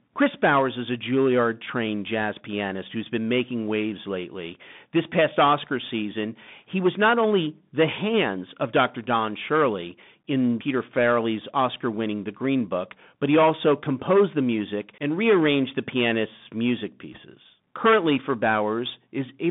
Kris Bowers is a Juilliard trained jazz pianist who's been making waves lately. This past Oscar season, he was not only the hands of Dr. Don Shirley in Peter Farrelly's Oscar winning The Green Book, but he also composed the music and rearranged the pianist's music pieces. Currently for Bowers is